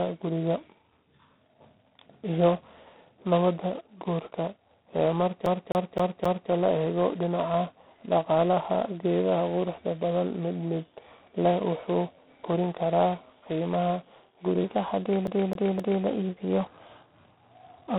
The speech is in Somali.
guurka. Marka la eego dhinaca dhaqaalaha, geed qurxoon ama mid miro leh wuxuu kordhin karaa qiimaha guriga haddii la iibinayo. Ugu dambayn, caruurta iyo dadka